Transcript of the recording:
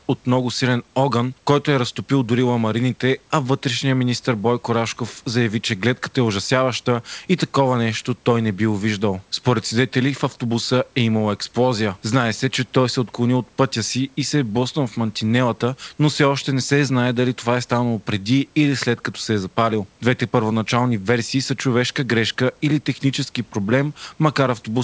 от много силен огън, който е разтопил дори ламарините, а вътрешният министр Бой Корашков заяви, че гледката е ужасяваща и такова нещо той не бил виждал. Според свидетели в автобуса е имала експлозия. Знае се, че той се отклонил от пътя си и се е боснал в мантинелата, но все още не се знае дали това е станало преди или след като се е запалил. Двете първоначални версии са човешка грешка или технически проблем, макар автобусът